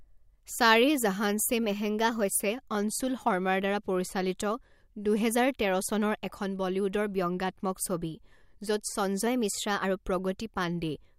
সাৰে জাহান ছে মেহংগা হৈছে অনশুল শৰ্মাৰ দ্বাৰা পৰিচালিত দুহেজাৰ তেৰ চনৰ এখন বলীউডৰ ব্যংগাত্মক ছবি, য'ত সঞ্জয় মিশ্ৰা আৰু প্ৰগতি পাণ্ডে